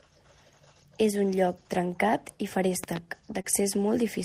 És un lloc trencat i feréstec, d'accés molt